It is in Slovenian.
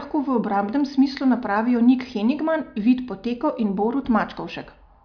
lahko v obrambnem smislu napravijo Nik Henigman, Vid Poteko in Borut Mačkovšek.